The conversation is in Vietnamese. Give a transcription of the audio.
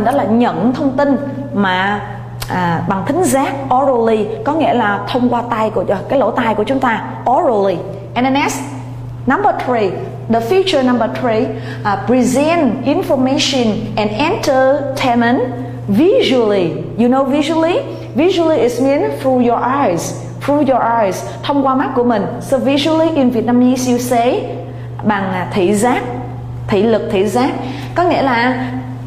đó là nhận thông tin mà à, bằng thính giác orally có nghĩa là thông qua tay của ờ, cái lỗ tai của chúng ta orally NNS number three the feature number three uh, present information and entertainment visually you know visually visually is mean through your eyes through your eyes thông qua mắt của mình so visually in Vietnamese you say bằng à, thị giác thị lực thị giác có nghĩa là